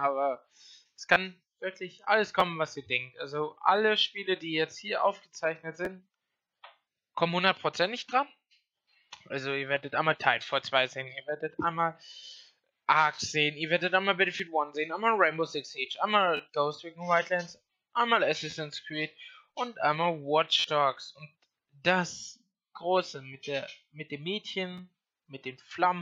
aber es kann wirklich alles kommen, was ihr denkt. Also alle Spiele, die jetzt hier aufgezeichnet sind, kommen hundertprozentig dran. Also ihr werdet einmal Tide vor 2 sehen, ihr werdet einmal Ark sehen, ihr werdet einmal Battlefield 1 sehen, einmal Rainbow Six Siege, einmal Ghost Recon Wildlands, einmal Assassin's Creed und einmal Watch Dogs. Und das Große mit, der, mit dem Mädchen, mit den Flammenhahn